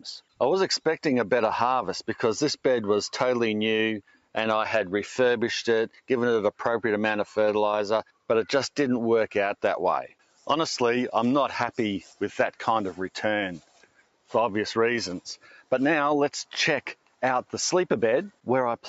I was expecting a better harvest because this bed was totally new and I had refurbished it, given it an appropriate amount of fertilizer, but it just didn't work out that way. Honestly, I'm not happy with that kind of return for obvious reasons. But now let's check out the sleeper bed where I